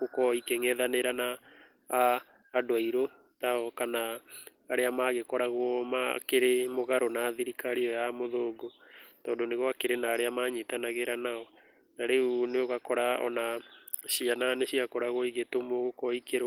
gũkorwo ikĩngethanĩra na andũ airũ tao, kana arĩa magĩkoragwo makĩrĩ mũgarũ na thirikari ĩyo ya mũthũngũ, tondũ nĩ gwakĩrĩ na arĩa manyitanagĩra nao. Na rĩu ũgakora ona ciana nĩ ciakoragwo igĩtũmwo gũkorwo ikĩrũa